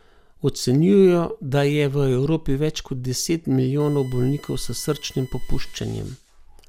Ocenjujejo, da je v Evropi več kot deset milijonov bolnikov s srčnim popuščanjem.